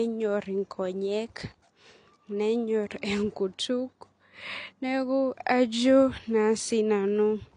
nenyor nkonyek nenyor enkut neaku ajo na sinanu